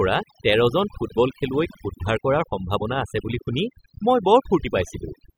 পৰা ১৩ জন ফুটবল খেলুৱৈক উদ্ধাৰ কৰাৰ সম্ভাৱনা আছে বুলি শুনি মই বৰ ফূৰ্তি পাইছিলোঁ।